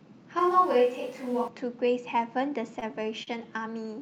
How Long Will IT Take to Walk to Gracehaven The Salvation Army